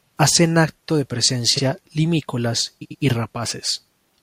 hacen acto de presencia limícolas y rapaces.